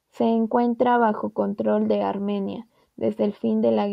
Se encuentra bajo control de Armenia desde el fin de la